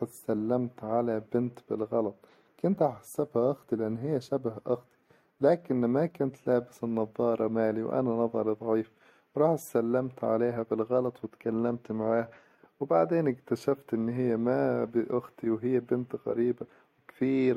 سلمت على بنت بالغلط كنت أحسبها أختي، لأن هي شبه أختي، لكن ما كنت لابس النظارة مالي وأنا نظري ظعيف رحت سلمت عليها بالغلط وتكلمت معاها، وبعدين اكتشفت إن هي ما بأختي وهي بنت غريبة كثير